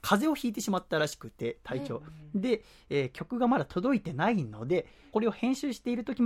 邪をひいてしまったらしくて、体調。で、えー、曲がまだ届いてないので、これを編集している時